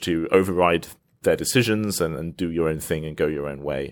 to override their decisions and, and do your own thing and go your own way.